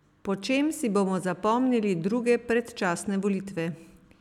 Po čem si bomo zapomnili druge predčasne volitve?